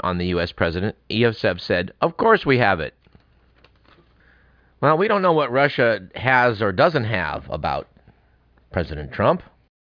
on the U.S. president, Isaev said, Of course we have it. Well, we don't know what Russia has or doesn't have about President Trump.